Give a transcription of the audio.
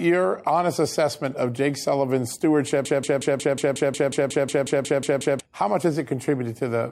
your honest assessment of Jake Sullivan's stewardship How much has it contributed to the,